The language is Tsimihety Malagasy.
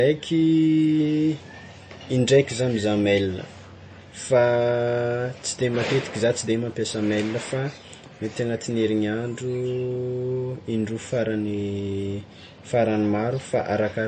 araiky, indraiky zah mizaha mail fa tsy de matetiky zah tsy de mampiasa mail fa mety agnatin'ny herigniandro indroa farany maro fa arakaraka